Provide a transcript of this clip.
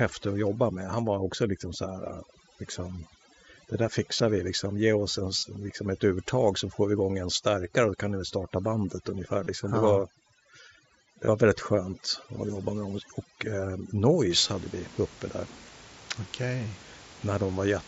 häftig att jobba med. Han var också liksom så här, liksom, det där fixar vi, liksom, ge oss en, liksom ett urtag så får vi igång en starkare och kan vi starta bandet ungefär. Liksom. Det, var, det var väldigt skönt att jobba med dem. Och eh, Noise hade vi uppe där. Okej. Okay när de var